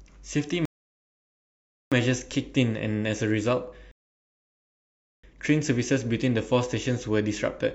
safety measures kicked in and as A result train services between the four stations were disrupted